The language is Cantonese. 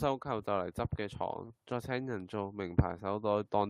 收購就黎執既廠，再請人造名牌手袋當